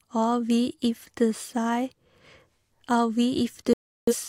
og vi gifte seg Og vi gifte